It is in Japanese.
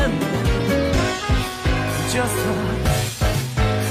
Just like